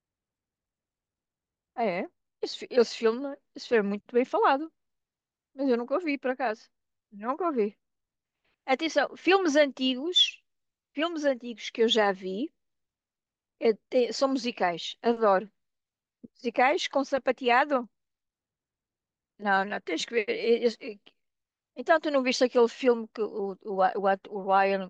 Ah, é? Esse, fi- esse filme, esse filme é muito bem falado, mas eu nunca o vi, por acaso. Nunca o vi. Atenção, filmes antigos, filmes antigos que eu já vi, eh, te- são musicais. Adoro. Musicais com sapateado. Não, não, tens que ver. E- e- e- Então, tu não viste aquele filme que o, o, o, ato- o Ryan